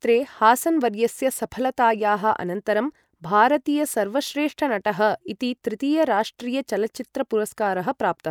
हासन् वर्यस्य सफलतायाः अनन्तरं भारतीयसर्वश्रेष्ठनटः इति तृतीयः राष्ट्रियचलच्चित्रपुरस्कारः प्राप्तः।